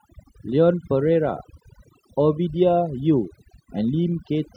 Leon Perera Ovidia Yu and Lim Kay